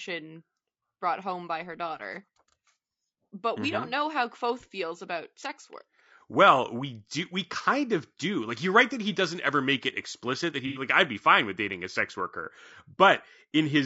musician brought home by her daughter. But we mm-hmm. don't know how Kvothe feels about sex work. Well, we do. We kind of do. Like you're right that he doesn't ever make it explicit that he'd like, "I'd be fine with dating a sex worker," but in his